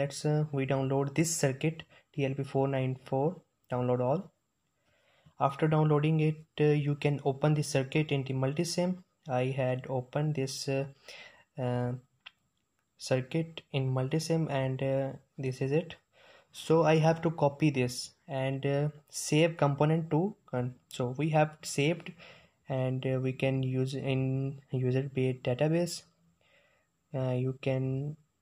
let's uh, we download this circuit tlp494 download all after downloading it uh, you can open the circuit in the multisim I had opened this uh, uh circuit in multisim and uh, this is it so I have to copy this and uh, save component 2 so we have saved and uh, we can use in user paid database uh, you can